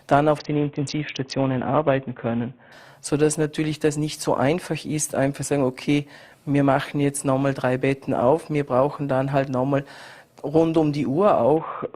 dann auf den Intensivstationen arbeiten können. Sodass natürlich das nicht so einfach ist, einfach sagen, okay, wir machen jetzt nochmal drei Betten auf, wir brauchen dann halt nochmal rund um die Uhr auch